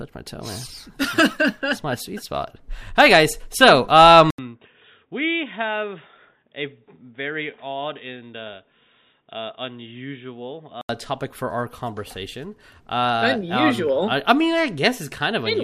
touch my toe, man. That's my sweet spot. Hi guys. So, um, we have a very odd and uh, uh, unusual uh, topic for our conversation. Uh, unusual. Um, I, I, mean, I guess it's kind of In